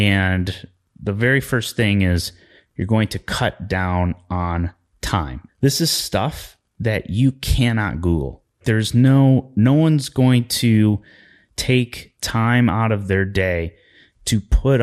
And the very first thing is you're going to cut down on time. This is stuff that you cannot Google there's no no one's going to take time out of their day to put